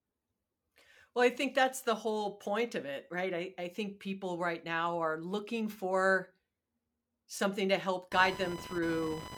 Well, I think that's the whole point of it, right? I, I think people right now are looking for something to help guide them through.